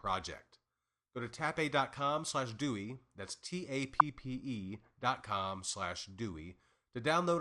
project. Go to tappe.com slash Dewey, that's T-A-P-P-E dot com slash Dewey, to download